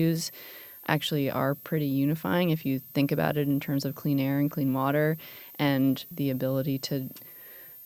issues actually are pretty unifying if you think about it in terms of clean air and clean water and the ability to